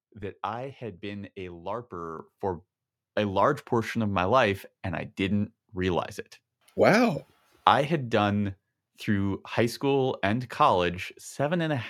that I had been a larper for a large portion of my life and I didn't realize it. Wow. I had done through high school and college seven and a